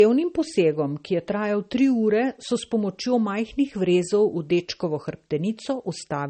zahtevnim posegom, ki je trajal tri ure, so s pomočjo majhnih vrezov v dečkovo hrbtenico vstavili